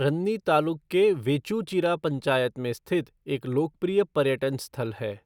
रन्नी तालुक के वेचूचिरा पंचायत में स्थित एक लोकप्रिय पर्यटन स्थल है।